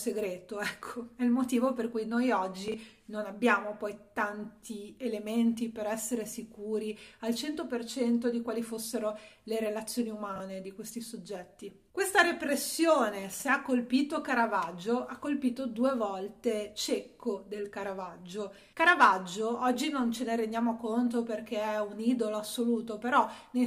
segreto, ecco, è il motivo per cui noi oggi non abbiamo poi tanti elementi per essere sicuri al 100% di quali fossero le relazioni umane di questi soggetti. Questa repressione, se ha colpito Caravaggio, ha colpito due volte Cecco del Caravaggio. Caravaggio oggi non ce ne rendiamo conto perché è un idolo assoluto, però nei